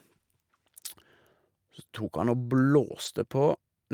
Så tok han og blåste på